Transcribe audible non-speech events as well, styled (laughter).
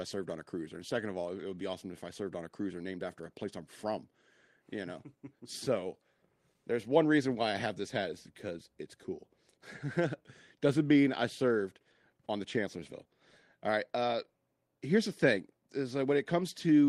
I served on a cruiser, and second of all, it would be awesome if I served on a cruiser named after a place I'm from. You know, (laughs) so there's one reason why I have this hat is because it's cool. (laughs) Doesn't mean I served on the Chancellorsville. All right. Uh, here's the thing: is uh, when it comes to